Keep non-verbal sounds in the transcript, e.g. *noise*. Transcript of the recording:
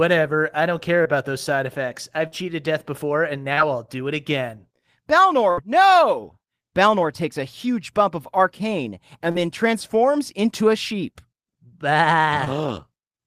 Whatever. I don't care about those side effects. I've cheated death before, and now I'll do it again. Balnor, no! Balnor takes a huge bump of arcane and then transforms into a sheep. Bah! *gasps*